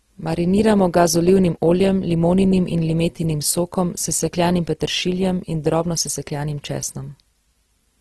Mariniramo ga z olivnim oljem, limoninim in limetinim sokom, sesekljanim peteršiljem in drobno sesekljanim česnom.